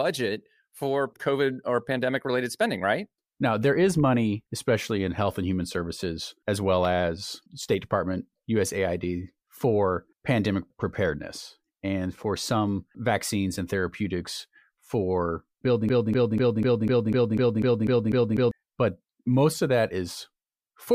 budget for COVID or pandemic related spending, right? Now, there is money, especially in health and human services, as well as State Department, USAID, for pandemic preparedness and for some vaccines and therapeutics for building But most of that is